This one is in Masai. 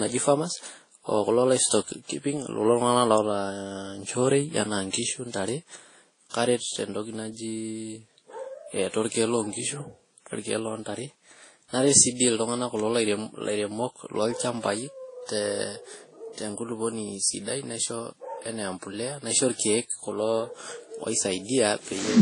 naji farmers o kulo lo stock keeping kulotunganak oota nchoorei ena nkishu ,ntare ,karet tentoki najiii eh torkiek loonkishu ,torkiek loo ntare, naret ,naret si dii iltunganak kulo nairemok loo nchambai eh tenkulupuoni sidai naisho enaa empulia ,naisho irkiek oisaidia peyie